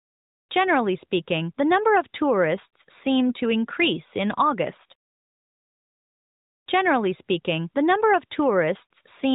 Generally speaking, the number of tourists seemed to increase in August. Generally speaking, the number of tourists seemed